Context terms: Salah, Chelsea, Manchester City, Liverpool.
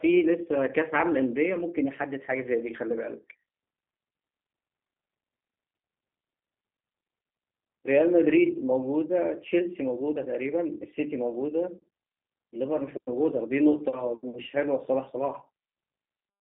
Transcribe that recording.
في لسه كاس عالم للانديه ممكن يحدد حاجه زي دي خلي بالك ريال مدريد موجودة تشيلسي موجودة تقريبا السيتي موجودة الليفر مش موجودة دي نقطة مش حلوة في صلاح صلاح